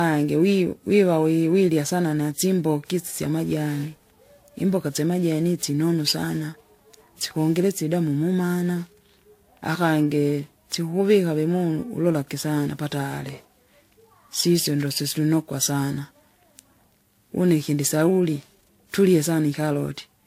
akangi wiwo- wiwawilya nasimboka isi isyamajani, imboka syamajani itsi nonu sana sikongeresya idamu mumana, akangi sikukivika vimunu ulolake sana patere, sisya ndosisunokwa, une ikindi sauri, turye sana ikaroti,